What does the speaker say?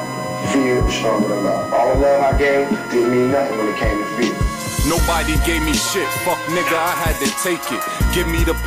Fear is stronger than love. All the love I gave didn't mean nothing when it came to fear. Nobody gave me shit, fuck nigga, I had to take it. Give me the